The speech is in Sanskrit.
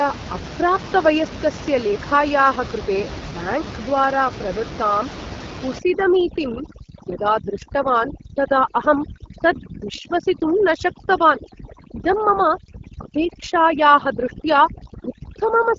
अप्राप्तवयस्कस्य लेखायाः कृते ब्याङ्क् द्वारा प्रदत्तां कुसीदमितिं यदा दृष्टवान् तदा अहं तद् विश्वसितुं न शक्तवान्, इदं मम अपेक्षायाः दृष्ट्या उत्तमम्